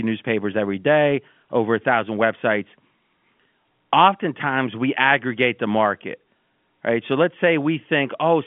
newspapers every day, over a 1,000 websites. Oftentimes, we aggregate the market, right? So let's say we think, oh,